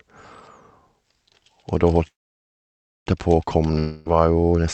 Og da holdt jeg på å kovne, var jo